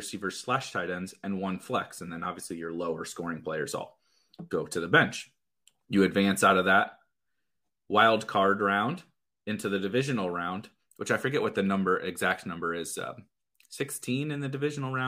receivers slash tight ends, and one flex. And then obviously your lower scoring players all go to the bench. You advance out of that wild card round into the divisional round, which I forget what the number exact number is. Um, 16 in the divisional round